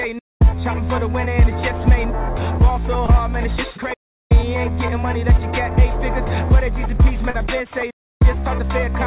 shit, shopping for the winner and it's just made. Ball so hard, man, it's just crazy. Ain't getting money that you got eight figures. But at Jesus man, I've been saying. Just talked to Faircon,